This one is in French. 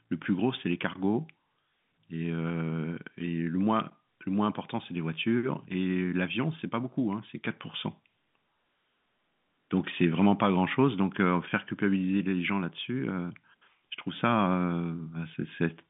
le plus gros, c'est les cargos. Et, euh, et le moins, le moins important, c'est les voitures. Et l'avion, c'est pas beaucoup, hein, c'est 4%. Donc, c'est vraiment pas grand-chose. Donc, euh, faire culpabiliser les gens là-dessus, euh, je trouve ça euh, c'est c'est